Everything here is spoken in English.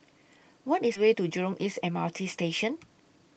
What IS Way to Jurong East M R T Station